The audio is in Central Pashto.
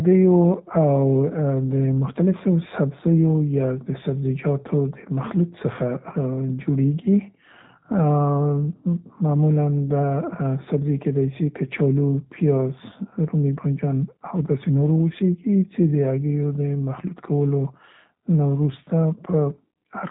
هګیو ااو د مختلفو سبزیو یا د سبزیجاتو د مخلوط څخه، ا، جوړیګي، ا، ام، معمولاً دا سبزي کیدای سي کچالو پیازه، رومي بانجان او داسې نور واوسيګي څې د هګیو د مخلوط کولو نه وروسته په